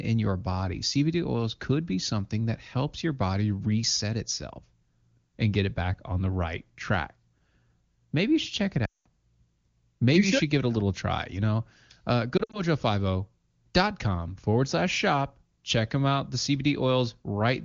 in your body, CBD oils could be something that helps your body reset itself and get it back on the right track. Maybe you should check it Maybe you should, you should give it a little try, you know? Uh, go to mojo50.com forward slash shop. Check them out. The CBD oils right